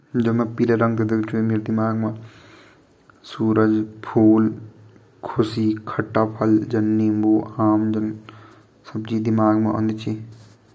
पेला रंग ते सबसे सॉफ्ट अर सोम्य रंग मन जान जेते मतलब हम बीर भरह्स्पत्ति महाराज जी कू रंग ची यू अर हामुते गुरु रंग ची यू अर गुरु रंग जब ऐगी ता हम सब फील्ड माँ अगिन-अगिन रंदा।